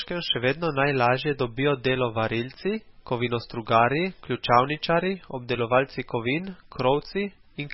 še vedno najlažje dobijo delo varilci, kovinostrugarji, ključavničarji, obdelovalci kovin, krovci in